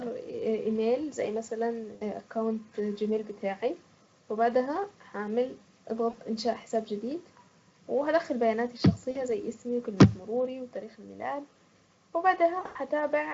ايميل زي مثلا اكونت جيميل بتاعي وبعدها هعمل اضغط انشاء حساب جديد وهدخل بياناتي الشخصية زي اسمي وكلمة مروري وتاريخ الميلاد وبعدها هتابع